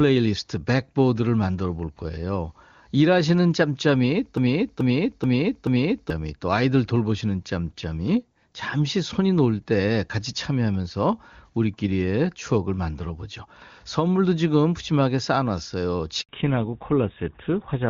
플레이리스트 백보드를 만들어 볼 거예요. 일하시는 짬짬이, 짬짬이, 또 아이들 돌보시는 짬짬이, 잠시 손이 놓을 때 같이 참여하면서 우리끼리의 추억을 만들어 보죠. 선물도 지금 푸짐하게 쌓아놨어요. 치킨하고 콜라 세트,